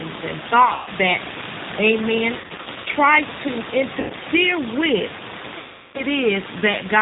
and thoughts that, amen, try to interfere with it is that